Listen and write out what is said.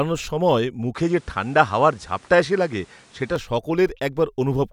চালানোর সময় মুখে যে ঠাণ্ডা হাওয়ার ঝাপটা এসে লাগে, সেটা সকলের একবার অনুভব